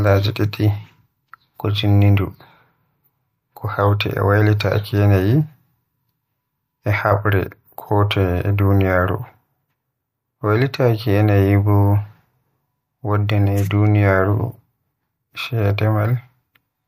matsalaji didi ko jinni ndu, ko hawti e waylitaaki yanayi, e habre ko toye e duniyaaru. Waylitaaki yanayi bo waddanay duniyaaru ciiya demal,